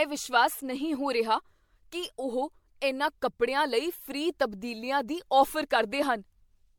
ਵਿਸ਼ਵਾਸ ਨਹੀਂ ਹੋ ਰਿਹਾ ਕੀ ਉਹ ਇਨ੍ਹਾਂ ਕੱਪੜਿਆਂ ਲਈ ਫ੍ਰੀ ਤਬਦੀਲੀਆਂ ਦੀ ਔਫ਼ਰ ਕਰਦੇ ਹਨ!